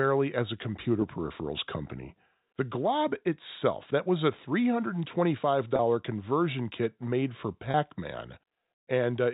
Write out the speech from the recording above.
primarily as a computer peripherals company. The glob itself, that was a $325 conversion kit made for Pac Man. And uh,